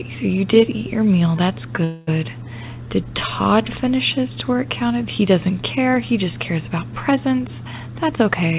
so you did eat your meal. That's good. Did Todd finish his to where it counted? He doesn't care. He just cares about presents. That's okay.